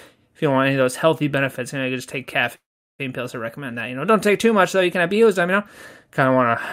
if you don't want any of those healthy benefits, you know, you just take caffeine pills. I recommend that. You know, don't take too much though. You can abuse them. You know, kind of wanna